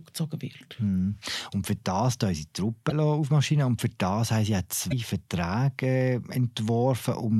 zurückgezogen wird. Hm. Und für das da unsere Truppen aufmaschinen und für das haben sie zwei Verträge äh, entworfen, um